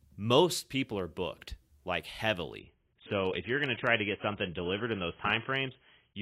most people are booked like heavily. So if you're going to try to get something delivered in those time frames, you